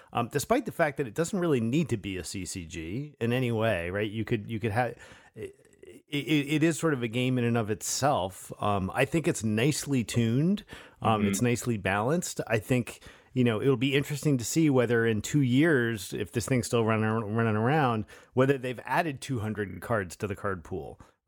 Um, despite the fact that it doesn't really need to be a CCG in any way, right? You could you could have it, it is sort of a game in and of itself. Um, I think it's nicely tuned. Um, mm-hmm. It's nicely balanced. I think you know, it'll be interesting to see whether in two years, if this thing's still running running around, whether they've added 200 cards to the card pool,